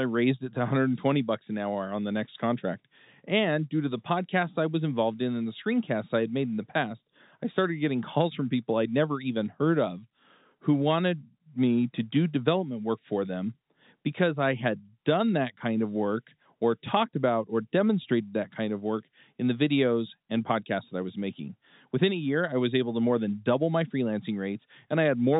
raised it to 120 bucks an hour on the next contract. And due to the podcasts I was involved in and the screencasts I had made in the past, I started getting calls from people I'd never even heard of who wanted me to do development work for them because I had done that kind of work or talked about or demonstrated that kind of work in the videos and podcasts that I was making. Within a year, I was able to more than double my freelancing rates, and I had more